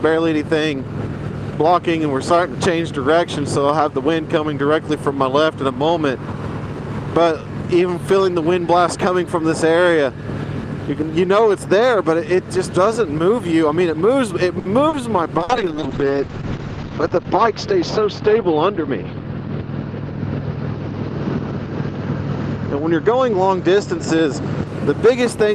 barely anything blocking and we're starting to change direction so I'll have the wind coming directly from my left in a moment. But even feeling the wind blast coming from this area, you can you know it's there, but it, it just doesn't move you. I mean it moves it moves my body a little bit, but the bike stays so stable under me. And when you're going long distances, the biggest thing